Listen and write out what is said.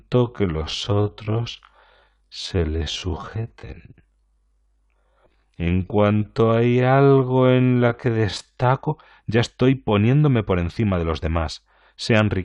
que los otros se le sujeten. En cuanto hay algo en la que destaco, ya estoy poniéndome por encima de los demás, sean